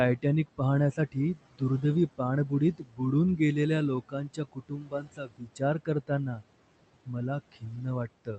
Titanic पाहण्यासाठी दुर्दैवी पाणबुडीत बुडून गेलेल्या लोकांच्या कुटुंबांचा विचार करताना मला खिन्न वाटतं.